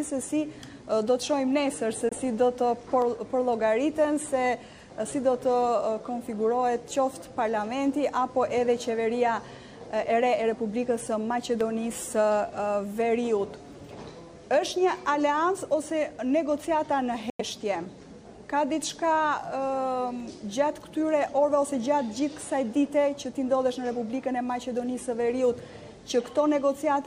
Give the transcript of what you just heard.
gjithës e si do të shojmë nesër, se si do të përlogaritën, se si do të konfigurohet qoftë parlamenti, apo edhe qeveria ere e Republikës Macedonisë veriut. Êshtë një aleans ose negociata në heshtje? Ka ditë shka gjatë këtyre orve ose gjatë gjithë kësaj dite që ti ndodhesh në Republikën e Macedonisë veriut, që këto negociata